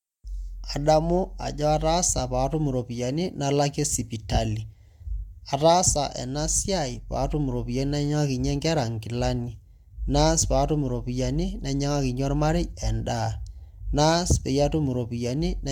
Adamu ajo ataasa patum iropiyiani nalakie sipitali ataasa enasiai patum iropiyani nainyangaki nkera nkilani naas patumb iropiyiani nainyangaki ormarei endaa naas peyie atum iropiyiani